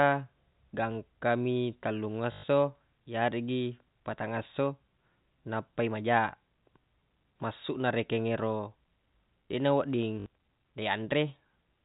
gangka mi tellungesso yareggi patangesso nappai majaq massuqna rekeng yero deq nawedding le yanre